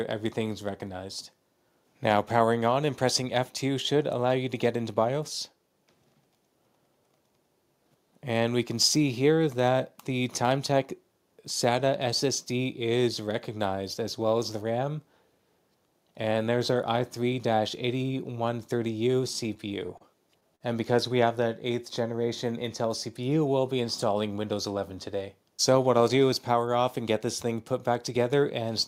everything's recognized. Now powering on and pressing F2 should allow you to get into BIOS. And we can see here that the Timetec SATA SSD is recognized as well as the RAM. And there's our i3-8130U CPU. And because we have that 8th generation Intel CPU, we'll be installing Windows 11 today. So what I'll do is power off and get this thing put back together and